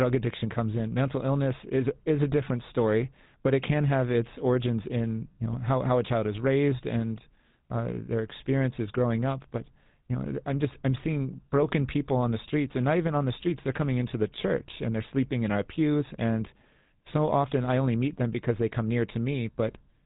drug addiction comes in. Mental illness is is a different story, but it can have its origins in, you know, how, how a child is raised and uh, their experiences growing up. But you know i'm just i'm seeing broken people on the streets and not even on the streets they're coming into the church and they're sleeping in our pews and so often i only meet them because they come near to me but